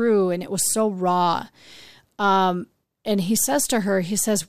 and it was so raw. Um, and he says to her, he says,